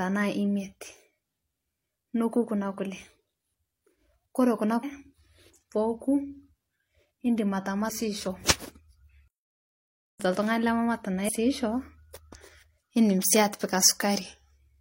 tanaa imiet nokuu kunaa kulee kore kuna pooku indim atamata keisiisho toltung'ani lememat naisiisho indim sii atipika sukari.